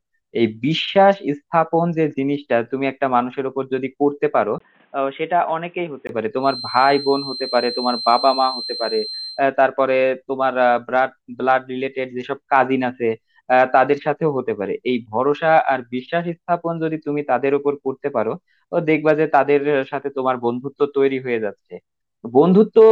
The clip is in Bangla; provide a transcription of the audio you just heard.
এই বিশ্বাস স্থাপন যে জিনিসটা তুমি একটা মানুষের উপর যদি করতে পারো আহ, সেটা অনেকেই হতে পারে তোমার ভাই বোন হতে পারে তোমার বাবা মা হতে পারে আহ, তারপরে তোমার ব্লাড ব্লাড রিলেটেড যেসব কাজিন আছে আহ, তাদের সাথেও হতে পারে এই ভরসা আর বিশ্বাস স্থাপন যদি তুমি তাদের উপর করতে পারো তো দেখবা যে তাদের সাথে তোমার বন্ধুত্ব তৈরি হয়ে যাচ্ছে বন্ধুত্ব